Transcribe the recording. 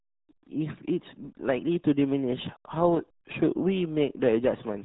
if it's likely to diminish how should we make the adjustments